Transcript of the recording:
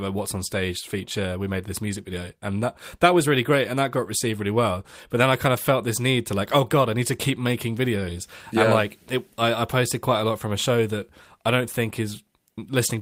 a What's on Stage feature. We made this music video, and that that was really great, and that got received really well. But then I kind of felt this need to like, oh god, I need to keep making videos, yeah. and like it, I, I posted quite a lot from a show that I don't think is listening